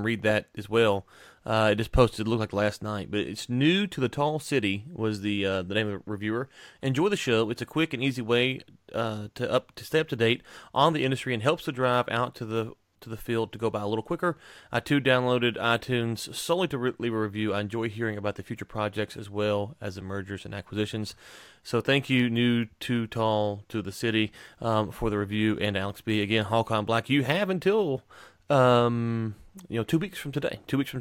and read that as well. Uh, it just posted, it looked like last night, but it's new to the tall city was the uh, the name of the reviewer. Enjoy the show. It's a quick and easy way uh, to up to stay up to date on the industry and helps the drive out to the to the field to go by a little quicker. I too downloaded iTunes solely to re- leave a review. I enjoy hearing about the future projects as well as the mergers and acquisitions. So thank you, New Too Tall to the City, um, for the review and Alex B. Again, Hawkeye Black, you have until um, you know, two weeks from today. Two weeks from